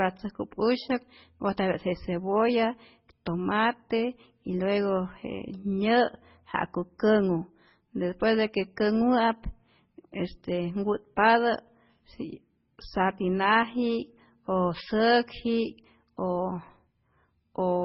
doratzäjku'p usyäk, nkojtapya't je cebolla, tomate, luego je nyä' ja'ku känhu, despues de que kanhu'ap este nku'tpatä sardinaji'k o säkji'k o